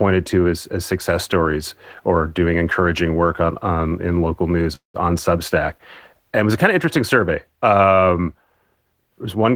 pointed to as, as success stories or doing encouraging work on, on in local news on Substack. And it was a kind of interesting survey. Um, there was one